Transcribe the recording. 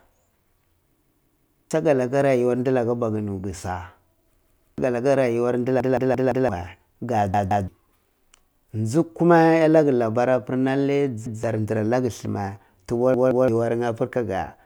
sakola rayuwar dilako maggi nuwe gi sa’a sakala rayuwar dilaka ba gi nu we ga ju kuyi nji kuma iya la giya labar appir nanle dar dara lagan lima tubwar rayuwar nye appir kega